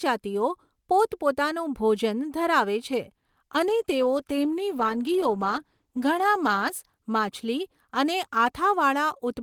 આદિજાતિઓ પોતપોતાનું ભોજન ધરાવે છે, અને તેઓ તેમની વાનગીઓમાં ઘણાં માંસ, માછલી અને આથાવાળા